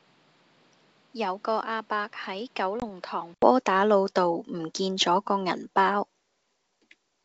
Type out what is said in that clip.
有個亞伯喺九龍塘窩打老道唔見左個銀包